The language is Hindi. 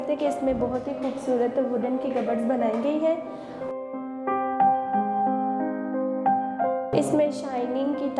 सकते हैं कि इसमें बहुत ही खूबसूरत वुडन की कबर्ड्स बनाई गई हैं इसमें शाइनिंग की